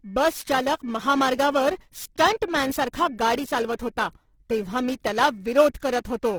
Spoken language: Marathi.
बस चालक महामार्गावर स्टंटमॅनसारखा गाडी चालवत होता, तेव्हा मी त्याला विरोध करत होतो.